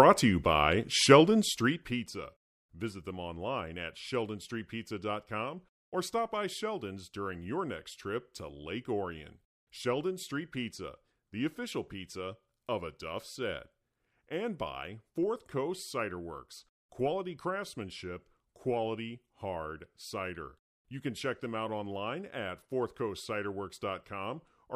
brought to you by Sheldon Street Pizza. Visit them online at sheldonstreetpizza.com or stop by Sheldon's during your next trip to Lake Orion. Sheldon Street Pizza, the official pizza of A Duff Said. And by Fourth Coast Cider Works, quality craftsmanship, quality hard cider. You can check them out online at fourthcoastciderworks.com or